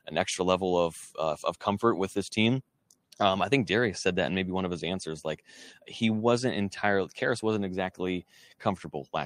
an extra level of uh, of comfort with this team. Um, I think Darius said that in maybe one of his answers. Like he wasn't entirely, Caris wasn't exactly comfortable